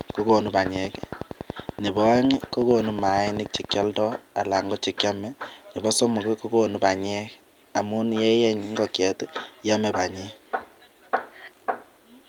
kokonu banyek, nebo oeng kogunu maainik che kialdo anan ko che kyome, nebo somok kogonu banyek amun ye yeny ingokiet iame banyek.